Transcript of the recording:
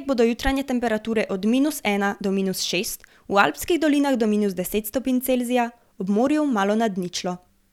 bodo jutranje temperature od minus ena do minus šest, v alpskih dolinah do minus deset stopinj Celzija, ob morju malo nad ničlo.